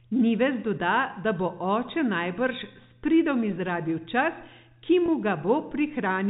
Nives doda, da bo oče najbrž s pridom izrabil čas, ki mu ga bo prihranil